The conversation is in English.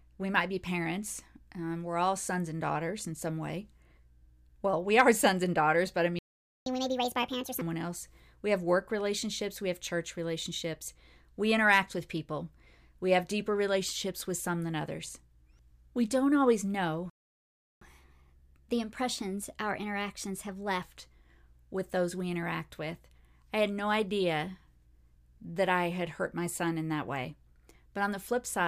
We might be parents. Um, we're all sons and daughters in some way. Well, we are sons and daughters, but I mean, we may be raised by our parents or someone else. We have work relationships, we have church relationships, we interact with people, we have deeper relationships with some than others. We don't always know the impressions our interactions have left with those we interact with. I had no idea that I had hurt my son in that way. But on the flip side,